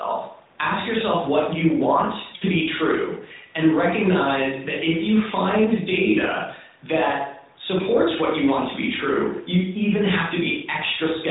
yourself. Ask yourself what you want to be true and recognize that if you find data that supports what you want to be true, you even have to be extra